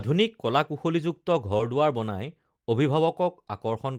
আধুনিক কলা কুশলীযুক্ত ঘৰ দু‌ৱাৰ বনাই অভিভা‌ৱকক আকৰ্ষণ